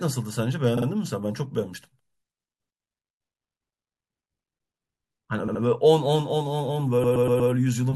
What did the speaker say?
nasıldı sence? Beğendin mi sen? Ben çok beğenmiştim. Hani böyle 10 10 10 10 10 böyle 100 yılın